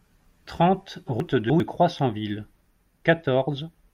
trente route de Croissanville, quatorze,